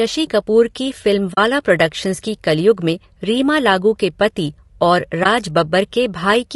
शशि कपूर की फिल्मवाला प्रोडक्शंस की कलयुग में रीमा लागू के पति और राज बब्बर के भाई